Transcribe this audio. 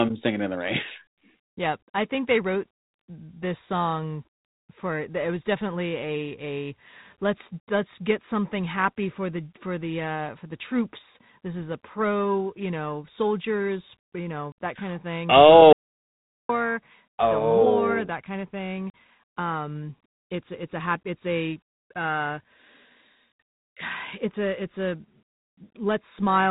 singing in the rain yeah i think they wrote this song for it was definitely a a let's let's get something happy for the for the uh for the troops this is a pro you know soldiers you know that kind of thing oh 1944 still oh. war that kind of thing um it's it's a happy it's a uh it's a it's a let's smile